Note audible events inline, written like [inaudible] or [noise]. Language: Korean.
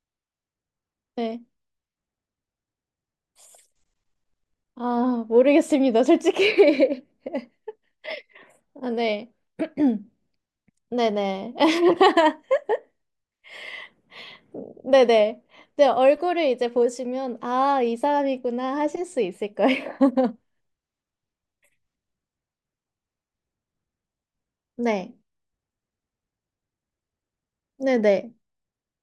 네. 아, 모르겠습니다, 솔직히. [laughs] 아, 네. [clears throat] 네네. [laughs] 네네. 네, 얼굴을 이제 보시면, 아, 이 사람이구나 하실 수 있을 거예요. [laughs] 네. 네네.